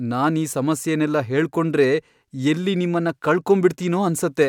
ನಾನ್ ಈ ಸಮಸ್ಯೆನೆಲ್ಲ ಹೇಳ್ಕೊಂಡ್ರೆ ಎಲ್ಲಿ ನಿಮ್ಮನ್ನ ಕಳ್ಕೊಂಬಿಡ್ತೀನೋ ಅನ್ಸತ್ತೆ.